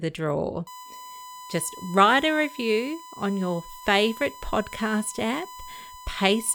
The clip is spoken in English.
the draw just write a review on your favorite podcast app, paste